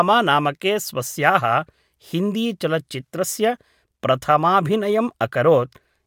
हङ्गामानामके स्वस्याः हिन्दीचलच्चित्रस्य प्रथमाभिनयम् अकरोत्